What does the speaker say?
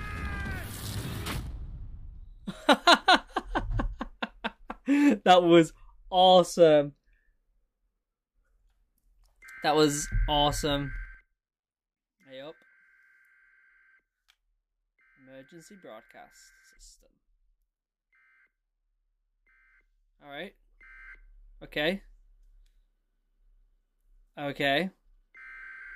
that was awesome. That was awesome. Hey up. Emergency broadcast system. Alright. Okay. Okay.